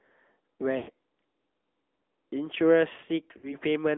where insurers seek repayment